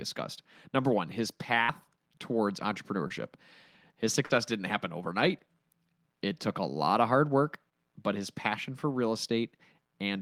discussed. Number one, his path towards entrepreneurship. His success didn't happen overnight, it took a lot of hard work but his passion for real estate and